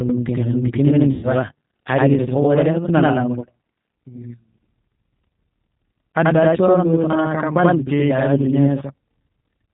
tumu tinenumu bikenimina geyiwa addaa curom be wuyi kuna kam bal bikeyi daa gullimiaso,